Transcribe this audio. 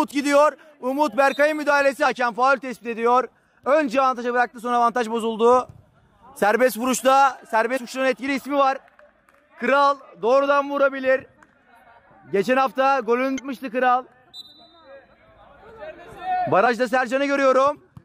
gidiyor. Umut Berkay'ın müdahalesi. Hakem faul tespit ediyor. Önce avantajı bıraktı sonra avantaj bozuldu. Serbest vuruşta serbest vuruşların etkili ismi var. Kral doğrudan vurabilir. Geçen hafta golünü atmıştı Kral. Barajda Sercan'ı görüyorum.